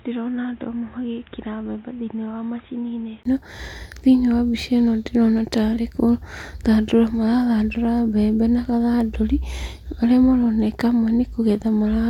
ndĩrona andũ amwe magikĩra mbembe thĩiniĩ wa macini ĩno, thĩiniĩ wa mbica ĩno ndĩrona tarĩ kũthandũra marathandũra mbembe na gathandũri. Arĩa maroneka amwe nĩ kũgetha